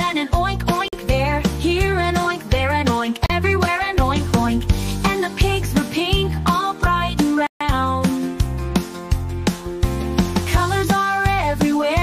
and an oink